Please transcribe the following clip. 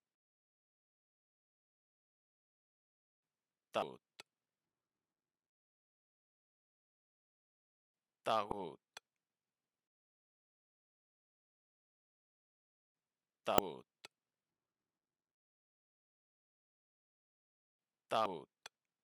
Tahut Tahut Tahut